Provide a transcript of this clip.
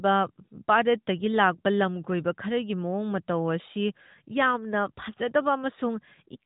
ꯚꯥꯔꯠꯇꯒꯤ ꯂꯥꯛꯄ ꯂꯝꯀꯣꯏꯕ ꯈꯔꯒꯤ ꯃꯑꯣꯡ ꯃꯇꯧ ꯑꯁꯤ ꯌꯥꯝꯅ ꯐꯖꯗꯕ ꯑꯃꯁꯨꯡ